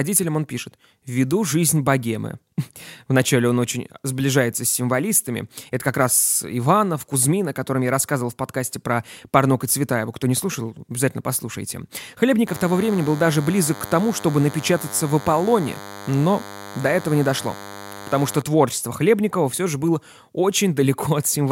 родителям он пишет «Веду жизнь богемы». Вначале он очень сближается с символистами. Это как раз Иванов, Кузьмина, которым я рассказывал в подкасте про Парнок и Цветаева. Кто не слушал, слушал, обязательно послушайте. Хлебников того времени был даже близок к тому, чтобы напечататься в «Аполлоне», но до этого не дошло потому что творчество Хлебникова все же было очень далеко от